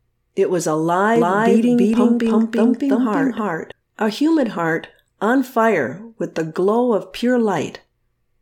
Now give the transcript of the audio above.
It was a live, beating, pumping, thumping heart, a human heart on fire with the glow of pure light